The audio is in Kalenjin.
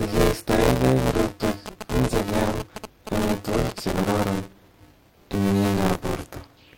Asikeisto kei korotwek komochei keam amitwogik che kororon eng mieindap borto